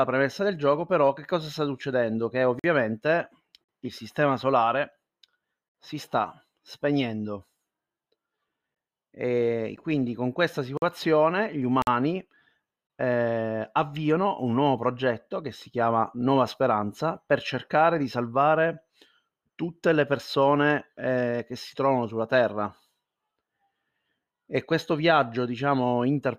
la premessa del gioco, però che cosa sta succedendo? Che ovviamente il sistema solare si sta spegnendo. E quindi con questa situazione gli umani eh, avviano un nuovo progetto che si chiama Nuova Speranza per cercare di salvare tutte le persone eh, che si trovano sulla Terra. E questo viaggio, diciamo,